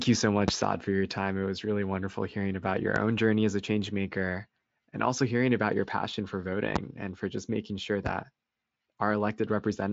you so much, Saad, for your time. It was really wonderful hearing about your own journey as a change maker and also hearing about your passion for voting and for just making sure that our elected representatives